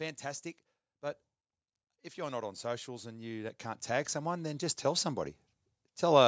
fantastic. But if you're not on socials and you can't tag someone, then just tell somebody. Tell a